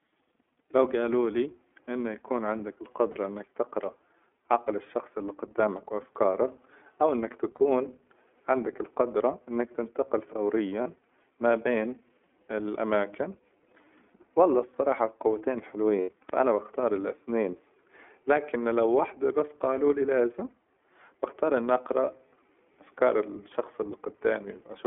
لو قالولي إنه يكون عندك القدرة إنك تقرأ عقل الشخص إللي قدامك وأفكاره، أو إنك تكون عندك القدرة إنك تنتقل فوريا ما بين الأماكن! والله الصراحة القوتين حلوين، فأنا باختار الاثنين، لكن لو واحدة بس قالولي لازم، باختار إني اقرأ أفكار الشخص اإلي قدامي وأشوف